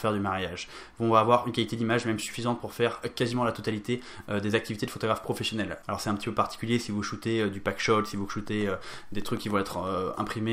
faire du mariage. Vont avoir une qualité d'image même suffisante pour faire quasiment la totalité euh, des activités de photographe professionnel. Alors c'est un petit peu particulier si vous shootez euh, du pack shot, si vous shootez euh, des trucs qui vont être imprimés